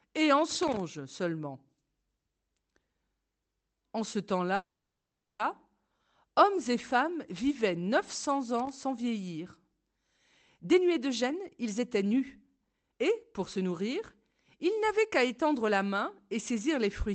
et en songe seulement. En ce temps-là, hommes et femmes vivaient 900 ans sans vieillir. Dénués de gêne, ils étaient nus. Et, pour se nourrir, ils n'avaient qu'à étendre la main et saisir les fruits